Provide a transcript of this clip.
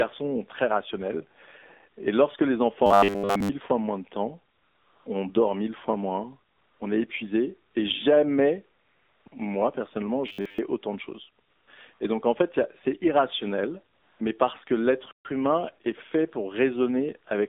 garçons sont très rationnels. Et lorsque les enfants arrivent, on a mille fois moins de temps, on dort mille fois moins, on est épuisé, et jamais moi, personnellement, je n'ai fait autant de choses. Et donc, en fait, c'est irrationnel, mais parce que l'être humain est fait pour raisonner avec